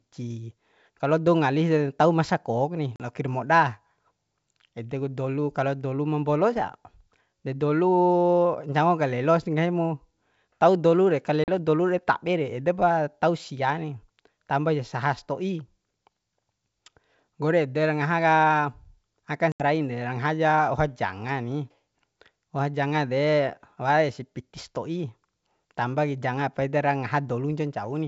fici kalo dou ngali sa tau masako kuni loakir moda ede ku dolu kalo dolu ma mbolo sa de dolu ncango kalelos nggahi mu tau dolu re kalelo delu dei tabe re edepa tau sia ni tamba ja saha sto'i nggori ede ra ngaha ka akan sarain de ra ngaha ja oha janga ni oha janga de waras piti stoi tamba kai janga paidara ngaha dolu ncancau ni